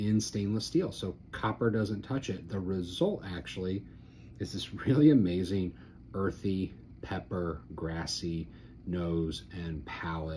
in stainless steel. So copper doesn't touch it. The result actually is this really amazing earthy, pepper, grassy nose and palate,